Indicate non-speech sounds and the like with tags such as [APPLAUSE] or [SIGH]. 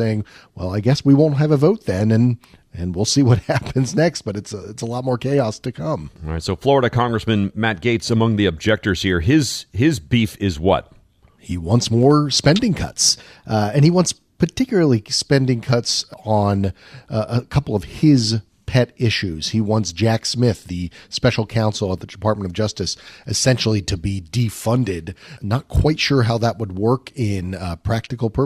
saying, "Well, I guess we won't have a vote then." And and we'll see what [LAUGHS] happens next. But it's a, it's a lot more chaos to come. All right. So Florida Congressman Matt Gaetz among the objectors here. His his beef is what? He wants more spending cuts, uh, and he wants particularly spending cuts on uh, a couple of his pet issues. He wants Jack Smith, the special counsel at the Department of Justice, essentially to be defunded. Not quite sure how that would work in uh, practical